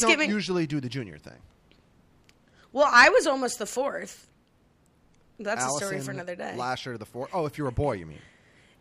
Thanksgiving? Don't usually do the junior thing. Well, I was almost the fourth. That's Allison a story for another day. Lasher the fourth. Oh, if you're a boy, you mean?